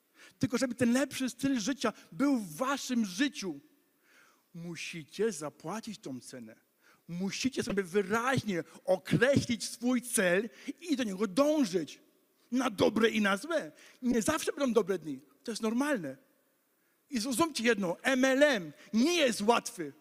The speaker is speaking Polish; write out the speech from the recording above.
Tylko żeby ten lepszy styl życia był w waszym życiu, musicie zapłacić tą cenę. Musicie sobie wyraźnie określić swój cel i do niego dążyć. Na dobre i na złe. Nie zawsze będą dobre dni. To jest normalne. I zrozumcie jedno, MLM nie jest łatwy,